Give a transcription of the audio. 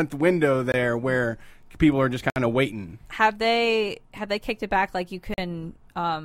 window there where people are just kind of waiting. Have they have they kicked it back like you can um